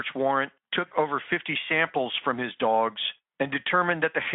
warrant, took over 50 samples from his dogs, and determined that the